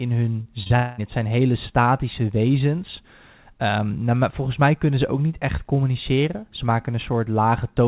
in hun zijn. Het zijn hele statische wezens. Um, nou, volgens mij kunnen ze ook niet echt communiceren. Ze maken een soort lage